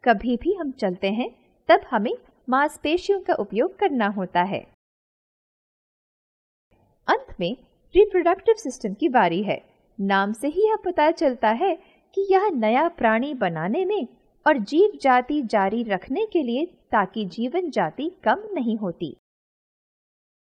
कभी भी हम चलते हैं तब हमें मांसपेशियों का उपयोग करना होता है अंत में रिप्रोडक्टिव सिस्टम की बारी है नाम से ही यह पता चलता है कि यह नया प्राणी बनाने में और जीव जाति जारी रखने के लिए ताकि जीवन जाति कम नहीं होती